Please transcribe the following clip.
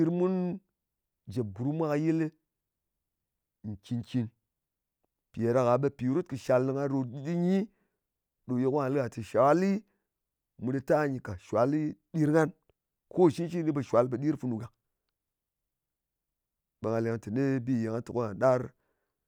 mun jèp gurm mwa ka yɨl nkìn-kin. Mpì ɗa ɗak-a ɓe pì rot kɨ shal ne nga ròt nyi ɗo ye ka lɨ gha te shuwali mù tɨta nyi ka. Shuwali ɗir ngan. Ko shɨ cɨncɨni, ɓe shuwal pò ɗir funu gàk. Ɓe nga leng teni bi ye nga tè kwà ɗar